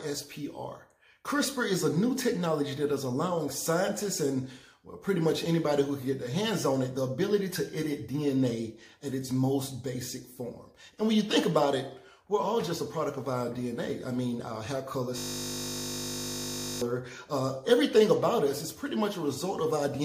S P R. CRISPR is a new technology that is allowing scientists and well, pretty much anybody who can get their hands on it, the ability to edit DNA at its most basic form. And when you think about it, we're all just a product of our DNA. I mean, our hair color, color, uh, everything about us is pretty much a result of our